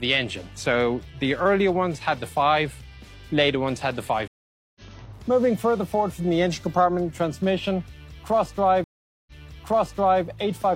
the engine. So the earlier ones had the 5, later ones had the 5B. Moving further forward from the engine compartment transmission, cross-drive